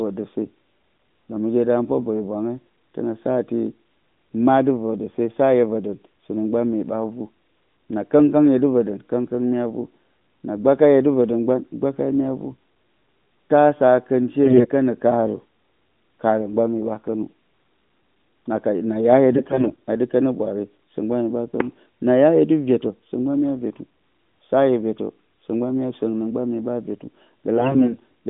vɘ dɘ se lɘmɘge da hɘmɘnpua boyɘ bwang wei tɘna saatɨ ma dɨ vɘ dɘ se sa hye vɘdɘn sɨnɘ ɓan nye ɓa vu na kɨng kɨng hye dɨ vɘdɘn kɨng-kɨng mye ɓa vu na gbakai hye dɨ vɘdɘm mɓan gbakai mya vu ta sa kɨnshe hye kɘnɘ karɘ karɘ mban me ɓa kanu na ya hye dɨ kɘnu a dɨ kɘnɘ ɓwaare saurn mban mye ɓa kɨnu na ya hye dɨ vetɘ sɨ mɓan mya vetu sa hye vetɘ sa mban sɘgɨnɘ sɘ mya vetu gɘkɘlɘ hangɨu hey